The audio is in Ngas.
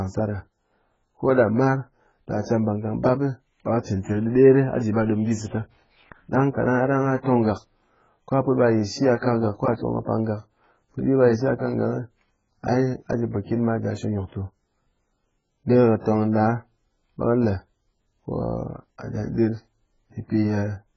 lang sar, koda mar be ghá cham pangang bap be kɨ chɨn ter dɨdir be ghá dom gyi zaka, ɗang kaɗang yaɗang ghá tong gak, ko ghá put ɗi be ghá ye shi ghá kang gak ko ghá tong pang gak, putdi be ghá ye shi ghá kang gak, ai a ji pokin be ghá shwe nyoktu, ner kɨ tong da be kɨ le ko ghá dem ghá dir pɨpi ye